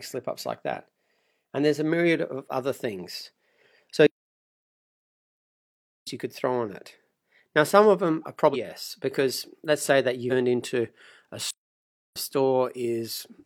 slip ups like that. And there's a myriad of other things. So you could throw on it. Now, some of them are probably BS because let's say that you've turned into a store is